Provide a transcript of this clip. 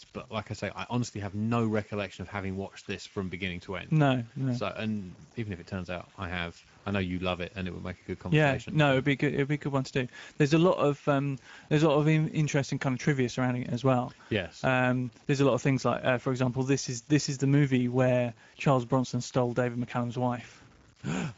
but like I say, I honestly have no recollection of having watched this from beginning to end. No, no. So, and even if it turns out I have, I know you love it, and it would make a good conversation. Yeah, no, it'd be good. It'd be a good one to do. There's a lot of um, there's a lot of interesting kind of trivia surrounding it as well. Yes. Um, there's a lot of things like, uh, for example, this is this is the movie where Charles Bronson stole David McCallum's wife